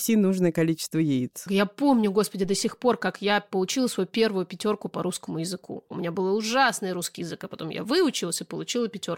нужное количество яиц. Я помню, господи, до сих пор, как я получила свою первую пятерку по русскому языку. У меня был ужасный русский язык, а потом я выучилась и получила пятерку.